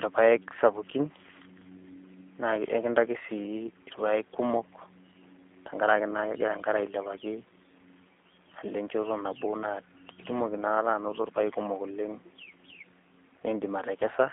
irpaek sapukin, naa eikintaki sii irpaek kumok, tenkaraki naa kegira enkare ailepaki, alo enchoto nabo naa itumoki naa ake anoto irpaek kumok oleng, naa idim atekesa,